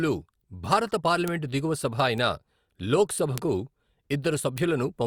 భారత పార్లమెంటు దిగువ సభ అయిన లోక్ సభకు ఇద్దరు సభ్యులను